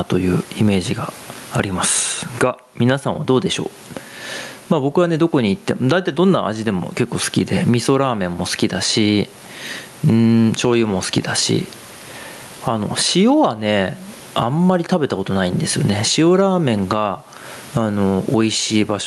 というイメージがありますが、皆さんはどうでしょうまあ僕はね、どこに行っても、大体どんな味でも結構好きで、味噌ラーメンも好きだし、うん、醤油も好きだし、あの、塩はね、あんまり食べたことないんですよね。塩ラーメンがあの美味しい場